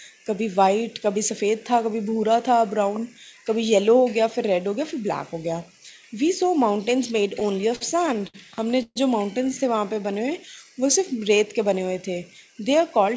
कभी वाइट कभी सफ़ेद था कभी भूरा था ब्राउन कभी येलो हो गया फिर रेड हो गया फिर ब्लैक हो गया we saw mountains made only of sand हमने जो माउंटेन्स थे वहाँ पे बने हुए वो सिर्फ रेत के बने हुए थे दे आर कॉल्ड